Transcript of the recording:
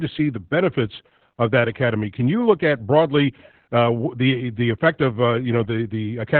to see the benefits of that academy. Can you look at broadly? Uh, the the effect of uh, you know the the academy